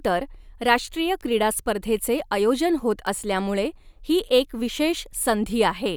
राष्ट्रीय क्रीडा स्पर्धेचे आयोजन होत असल्यामुळे हि एक विशेष संधी आहे.